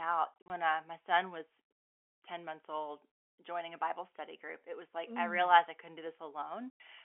out when uh, my son was 10 months old joining a Bible study group. It was like mm. I realized I couldn't do this alone.